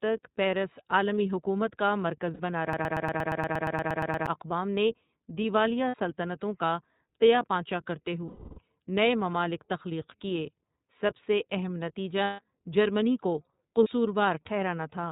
تک پیرس عالمی حکومت کا مرکز بنا اقوام نے دیوالیہ سلطنتوں کا تیا پانچہ کرتے ہوئے نئے ممالک تخلیق کیے سب سے اہم نتیجہ جرمنی کو قصور وار ٹھیرانا تھا